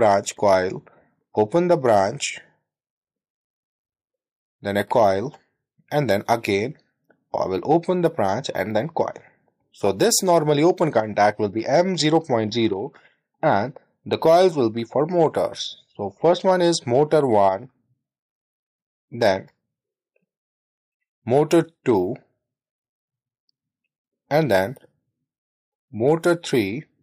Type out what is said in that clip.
branch coil, open the branch, then a coil and then again I will open the branch and then coil. So this normally open contact will be M0.0 and the coils will be for motors. So first one is motor 1, then motor 2 and then motor 3